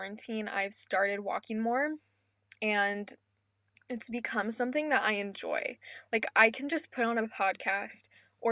quarantine, I've started walking more and it's become something that I enjoy. Like I can just put on a podcast or